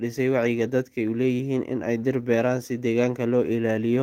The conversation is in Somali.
kordhisay wacyiga dadku u leeyihiin in ay dhir beeraan si deegaanka loo ilaaliyo.